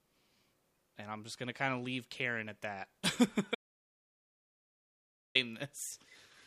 And I'm just gonna kind of leave Karen at that because explain this.